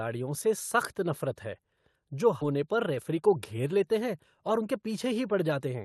खिलाड़ियों से सख्त नफ़रत है जो होने पर रेफ़री को घेर लेते हैं और उनके पीछे ही पड़ जाते हैं।